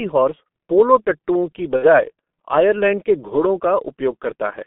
Horse polo टट्टूओं के बजाय आयरलैंड के घोड़ों का उपयोग करता है।